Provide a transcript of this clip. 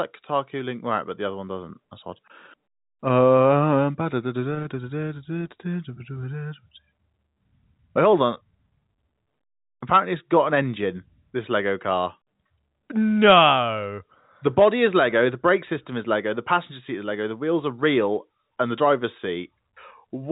that Kotaku link? Right, but the other one doesn't. That's odd. Um, wait, hold on. Apparently, it's got an engine. This Lego car. No. The body is Lego. The brake system is Lego. The passenger seat is Lego. The wheels are real, and the driver's seat